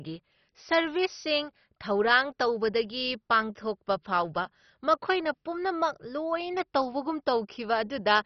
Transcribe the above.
ꯁꯔꯚꯤꯁꯁꯤꯡ, ꯊꯧꯔꯥꯡ ꯇꯧꯕꯗꯒꯤ ꯄꯥꯡꯊꯣꯛꯄ ꯐꯥꯎꯕ, ꯃꯈꯣꯏꯅ ꯄꯨꯝꯅꯃꯛ ꯂꯣꯏꯅ ꯇꯧꯕꯒꯨꯝ ꯇꯧꯈꯤꯕ ꯑꯗꯨꯗ